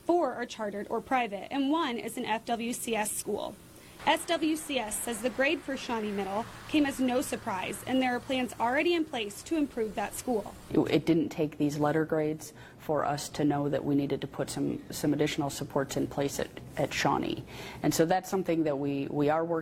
Four are chartered or private, and one is an FWCS school. FWCS says the grade for Shawnee Middle came as no surprise, and there are plans already in place to improve that school. It didn't take these letter grades for us to know that we needed to put some, some additional supports in place at, at Shawnee. And so that's something that we, we are